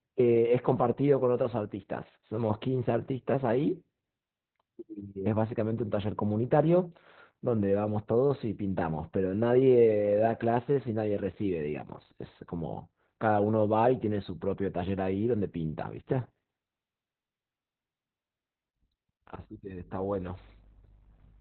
que es compartido con otros artistas. Somos 15 artistas ahí y es básicamente un taller comunitario donde vamos todos y pintamos, pero nadie da clases y nadie recibe, digamos. Es como cada uno va y tiene su propio taller ahí donde pinta, ¿viste? Así que está bueno.